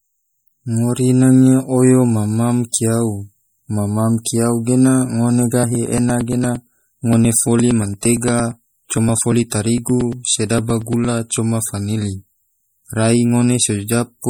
Ngori nange oyo mam-mam kiau, mam-mam kiau gena ngone gahi ena gena, ngone foli mantega, coma foli tarigu, sedaba gula coma fanili, rai ngone so japu